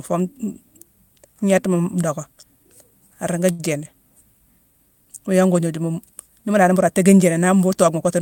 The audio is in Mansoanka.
foo-u-ngnéétima ndocka, aringi jiini. Mu yongu gnojuma, ni mu laani mbuuru atéékine na mbuughune tookhma mu kooti ni